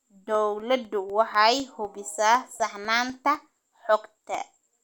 Dawladdu waxay hubisaa saxnaanta xogta.